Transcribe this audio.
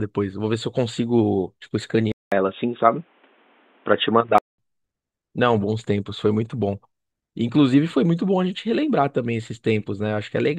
depois. Eu vou ver se eu consigo, tipo, escanear ela assim, sabe? Pra te mandar. Não, bons tempos, foi muito bom. Inclusive, foi muito bom a gente relembrar também esses tempos, né? Acho que é legal